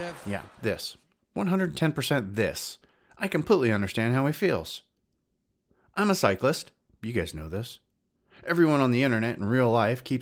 Yeah, this. 110% this. I completely understand how he feels. I'm a cyclist. You guys know this. Everyone on the internet and real life keeps